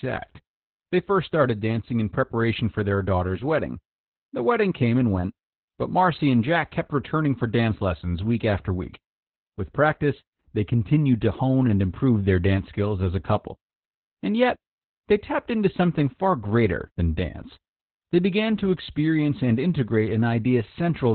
exact. They first started dancing in preparation for their daughter's wedding. The wedding came and went, but Marcy and Jack kept returning for dance lessons week after week. With practice, they continued to hone and improve their dance skills as a couple. And yet, they tapped into something far greater than dance. They began to experience and integrate an idea central